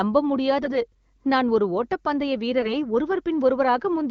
நம்பமுடியாதது, நான் ஒரு ஓட்டப்பந்தய வீரரை ஒருவர் பின் ஒருவராக